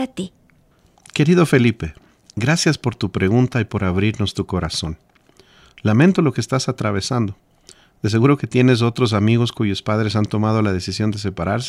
ti. Querido Felipe, gracias por tu pregunta y por abrirnos tu corazón. Lamento lo que estás atravesando. De seguro que tienes otros amigos cuyos padres han tomado la decisión de separarse